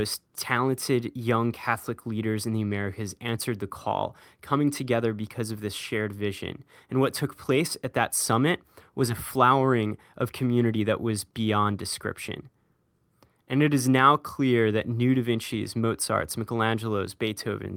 most talented young Catholic leaders in the Americas answered the call, coming together because of this shared vision. And what took place at that summit was a flowering of community that was beyond description and it is now clear that new Da Vinci's, Mozart's, Michelangelo's, Beethoven's,